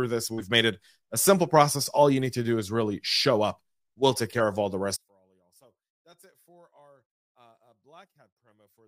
this. We've made it a simple process. All you need to do is really show up. We'll take care of all the rest for all of y'all. So that's it for our uh, uh Black Hat promo for